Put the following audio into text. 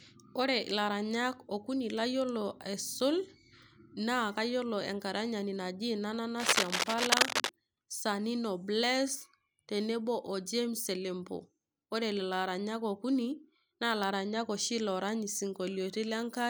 ore ilaranyak okuni layiolo aisul, naa kayiolo enaranyani naji nana siampala, sanino bless,o james selempo. ore lelo aranyak okuni, naa laranyak oshi loorany isinkoliotin lenkai,